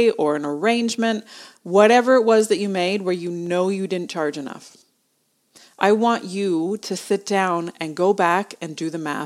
or an arrangement, whatever it was that you made where you know you didn't charge enough. I want you to sit down and go back and do the math